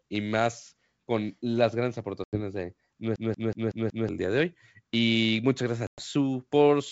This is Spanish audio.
y más con las grandes aportaciones de nuestra del día de hoy. Y muchas gracias su, por